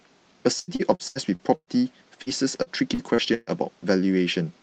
a city obsessed with property faces a tricky question about valuation